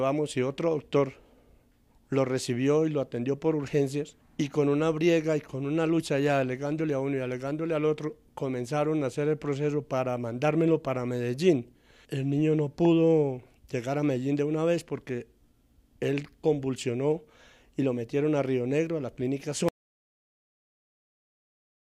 llevamos y otro doctor lo recibió y lo atendió por urgencias y con una briega y con una lucha ya, alegándole a uno y alegándole al otro, comenzaron a hacer el proceso para mandármelo para Medellín. El niño no pudo llegar a Medellín de una vez porque él convulsionó y lo metieron a Río Negro, a la clínica Sommer.